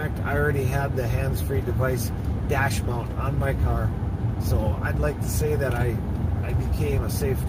I already had the hands-free device dash mount on my car. So I'd like to say that I I became a safe